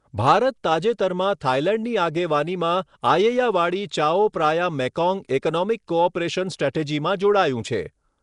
ભારત તાજેતરમાં થાઇલેન્ડની આગેવાનીમાં Ayeyawady Chao Phraya Mekong economic cooperation સ્ટ્રેટજીમાં જોડાયું છે.